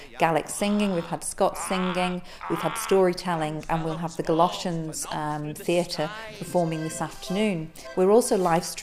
Gaelic singing, we've had Scots singing, we've had storytelling, and we'll have the Galoshans um, Theatre performing this afternoon. We're also live